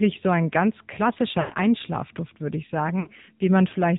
so ein ganz klassischer Einschlafduft, würde ich sagen, den man vielleicht